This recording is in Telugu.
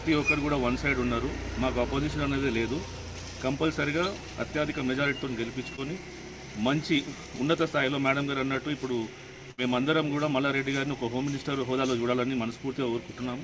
ప్రతి ఒక్కరు కూడా వన్ సైడ్ ఉన్నారు మాకు అపోజిషన్ అనేది లేదు కంపల్సరిగా అత్యధిక మెజారిటీతో గెలిపించుకొని మంచి ఉన్నత స్థాయిలో మేడం గారు అన్నట్టు ఇప్పుడు మేమందరం కూడా మల్లారెడ్డి గారిని ఒక హోమ్ మినిస్టర్ హోదాలో చూడాలని మనస్ఫూర్తిగా కోరుకుంటున్నాము